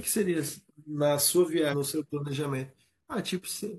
que seria na sua viagem, no seu planejamento? Ah, tipo, você.